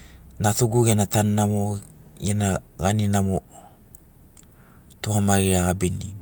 natugu gena tanu namo gena gani namo tugamagiri agabini